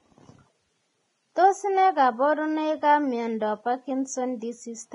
Tos ne kaborunoikab miondop parkinson disease